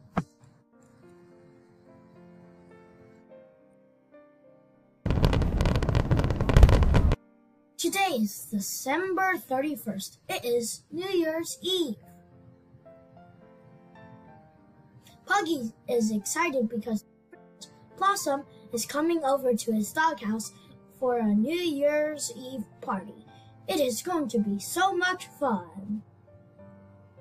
Today is December 31st. It is New Year's Eve. Puggie is excited because Blossom is coming over to his doghouse for a New Year's Eve party. It is going to be so much fun.